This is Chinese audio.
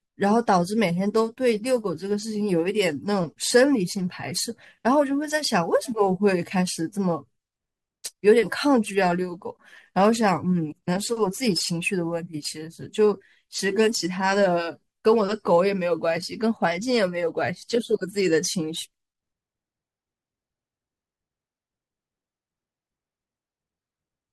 然后导致每天都对遛狗这个事情有一点那种生理性排斥，然后我就会在想，为什么我会开始这么有点抗拒要遛狗？然后想，嗯，可能是我自己情绪的问题，其实是就其实跟其他的，跟我的狗也没有关系，跟环境也没有关系，就是我自己的情绪。